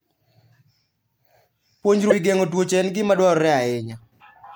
Puonjruok wi geng'o tuoche en gima dwarore ahinya.